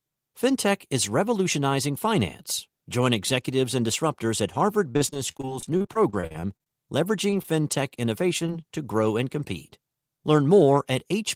FinTech is revolutionizing finance. Join executives and disruptors at Harvard Business School's new program, Leveraging FinTech Innovation to Grow and Compete. Learn more at